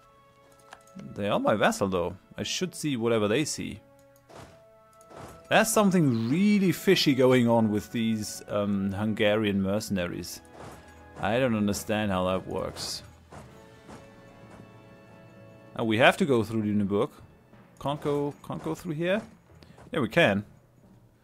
They are my vassal though. I should see whatever they see. There's something really fishy going on with these um, Hungarian mercenaries. I don't understand how that works. Now we have to go through Lüneburg. Can't go, can't go through here? Yeah, we can.